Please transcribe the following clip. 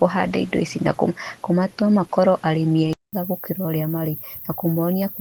kũhanda indo ici na kũmatua makorwo arĩmi egega gũkĩra ũrĩa marĩ. Na kũmonia